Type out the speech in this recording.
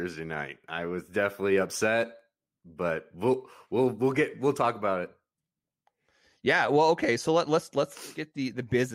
Thursday night. I was definitely upset, but we'll we'll we'll get we'll talk about it. Yeah, well, okay. So let, let's let's get the the business